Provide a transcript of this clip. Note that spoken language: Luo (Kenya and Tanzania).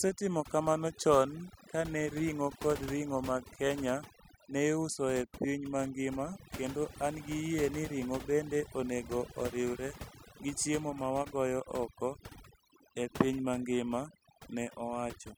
wasetimo kamano chon kane ring'o kod ring'o mag Kenya ne iuso e piny mangima kendo an gi yie ni ring'o bende onego oriwre gi chiemo ma wagoyo oko e piny mangima, ne owacho.